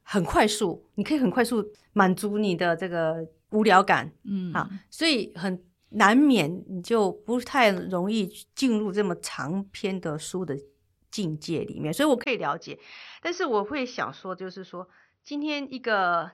很快速，你可以很快速满足你的这个无聊感，嗯啊，所以很难免你就不太容易进入这么长篇的书的境界里面。所以我可以了解，但是我会想说，就是说今天一个